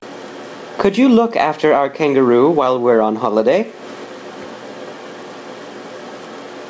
Could you look after our kangaroo while we're on holiday?